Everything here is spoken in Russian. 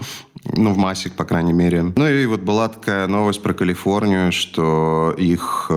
ну, в массе, по крайней мере. Ну и вот была такая новость про Калифорнию, что их